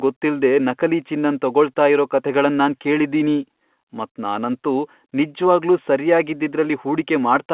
ಗೊತ್ತಿಲ್ದೆ ನಕಲಿ ಚಿನ್ನನ್ ತಗೊಳ್ತಾ ಇರೋ ಕಥೆಗಳನ್ ನಾನ್ ಕೇಳಿದ್ದೀನಿ, ಮತ್ ನಾನಂತೂ ನಿಜ್ವಾಗ್ಲೂ ಸರ್ಯಾಗ್ ಇದ್ದಿದ್ರಲ್ಲಿ ಹೂಡಿಕೆ ಮಾಡ್ತಾ